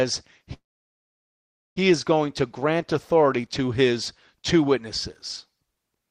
he is going to grant authority to his two witnesses.